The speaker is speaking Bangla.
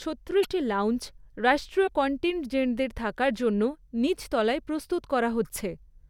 ছত্রিশটি লাউঞ্জ, রাষ্ট্রীয় কন্টিনজেন্টদের থাকার জন্য নিচতলায় প্রস্তুত করা হচ্ছে।